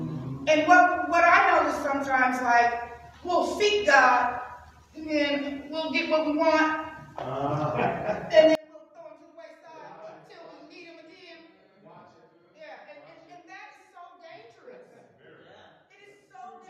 Mm-hmm. And what what I notice sometimes like we'll seek God and then we'll get what we want. Uh-huh. And then we'll throw him to the wayside until we need him again. Watch it. Yeah, and, and, and, that is so dangerous. Yeah. It is so